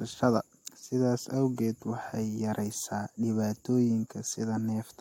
neefsashada, sidaas awgeed waxay yareysaa dhibaatooyinka sida neefta.